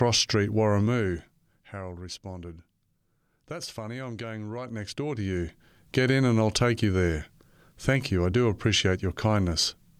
Cross Street, Warrimoo, Harold responded. That's funny, I'm going right next door to you. Get in and I'll take you there. Thank you, I do appreciate your kindness.